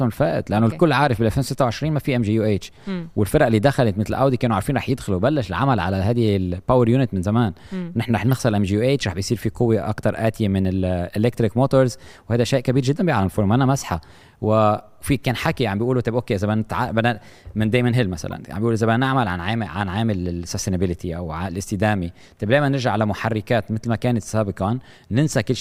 الفائت لانه okay. الكل عارف بال 2026 ما في ام جي يو اتش والفرق اللي دخلت مثل اودي كانوا عارفين رح يدخلوا بلش العمل على هذه الباور يونت من زمان كمان مم. نحن رح نخسر الام جي يو اتش رح بيصير في قوه اكثر اتيه من الالكتريك موتورز وهذا شيء كبير جدا بعالم الفورمولا انا مسحه وفي كان حكي عم بيقولوا طيب اوكي اذا بدنا من دايمن هيل مثلا عم بيقولوا اذا بدنا نعمل عن عامل عن عامل السستينابيلتي او الاستدامه طيب ليه ما نرجع على محركات مثل ما كانت سابقا ننسى كل